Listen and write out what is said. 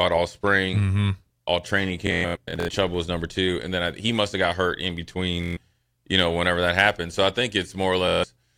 about all spring mm-hmm. all training camp and then chubb was number two and then I, he must have got hurt in between you know whenever that happened so i think it's more or less